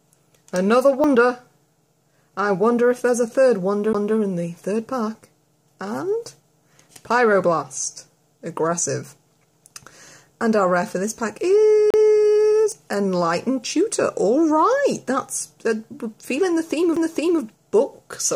Another wonder. I wonder if there's a third wonder in the third pack. And Pyroblast. Aggressive. And our rare for this pack is Enlightened Tutor. All right, that's uh, feeling the theme of books,